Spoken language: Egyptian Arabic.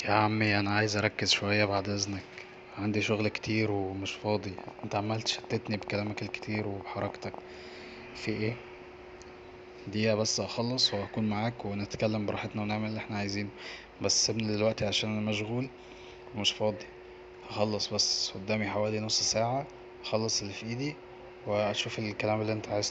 ياعمي أنا عايز اركز شوية بعد اذنك عندي شغل كتير ومش فاضي انت عمال تشتتني بكلامك الكتير وبحركتك في اي دقيقة بس هخلص واكون معاك ونحكي براحتنا ونعمل اللي احنا عاوزينه بس سيبني دلوقتي علشان أنا مشغول ومش فاضي هخلص بس قدامي حوالي نص ساعة هخلص اللي في ايدي وأشوف الكلام اللي انت عايز